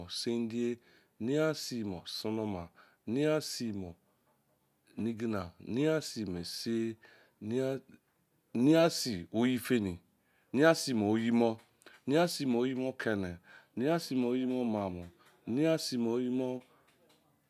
son-dio, nein si mo sonoma, nein si mo neigina, nein si mo esi, nein si oyi fon, nein si mo oyi, nein si mo yi mo kene, nein si mo oyi